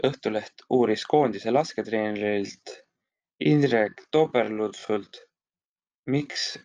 Õhtuleht uuris koondise lasketreenerilt Indrek Tobrelutsult, miks